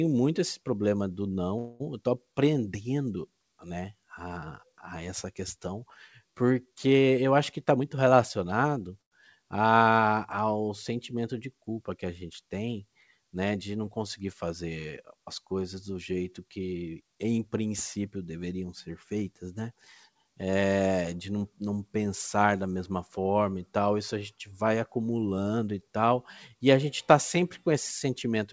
muito esse problema do não, eu tô aprendendo, né, a, a essa questão, porque eu acho que tá muito relacionado a, ao sentimento de culpa que a gente tem, né, de não conseguir fazer as coisas do jeito que em princípio deveriam ser feitas, né? É, de não, não pensar da mesma forma e tal, isso a gente vai acumulando e tal, e a gente está sempre com esse sentimento